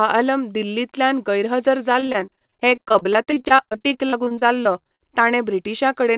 आलम दिल्लींतल्यान गैरहजर जाल्ल्यान हे कबलातीच्या अटींक लागून जाल्लो, ताणें ब्रिटिशांकडेन